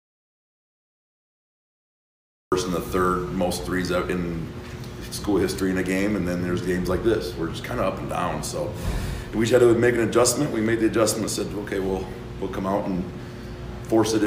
team, first and the third most threes out in school history in a game, and then there's games like this. We're just kind of up and down. So we just had to make an adjustment. We made the adjustment. Said, okay, we'll we'll come out and force it